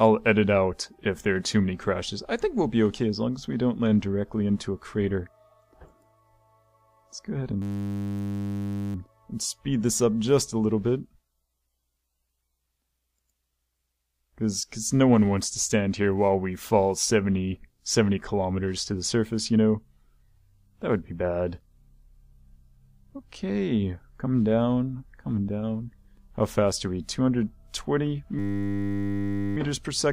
I'll edit out if there are too many crashes. I think we'll be okay as long as we don't land directly into a crater. Let's go ahead and, and speed this up just a little bit. Because no one wants to stand here while we fall 70 70 kilometers to the surface, you know. That would be bad. Okay, coming down, coming down. How fast are we? 220 meters per